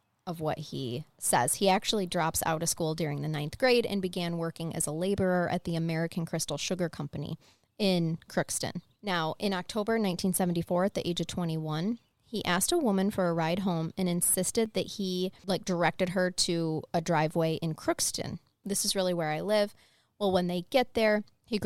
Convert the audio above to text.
of what he says. He actually drops out of school during the ninth grade and began working as a laborer at the American Crystal Sugar Company in Crookston. Now, in October 1974, at the age of 21, he asked a woman for a ride home and insisted that he like directed her to a driveway in Crookston. This is really where I live. Well, when they get there, he